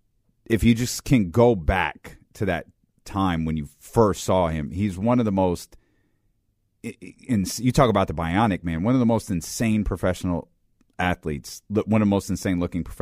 if you just can go back to that time when you first saw him, he's one of the most And you talk about the bionic man, one of the most insane professional athletes, one of the most insane looking